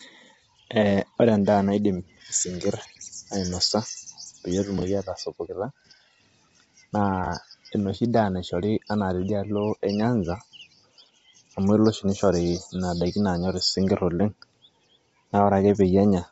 ore edaa naidim isinkir ainosa peyie etumoki aatasapukita, enoshi daa naishori anaa teidialo e nyanza, amu elo oshi nishori nena daikin naanyor isnkir oleng. naa ore ake peyie enya